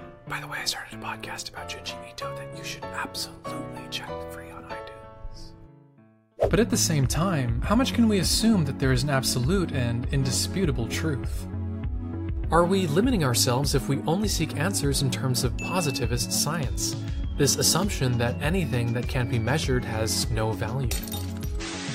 By the way, I started a podcast about Junji Ito that you should absolutely check free on iTunes. But at the same time, how much can we assume that there is an absolute and indisputable truth? Are we limiting ourselves if we only seek answers in terms of positivist science? This assumption that anything that can't be measured has no value.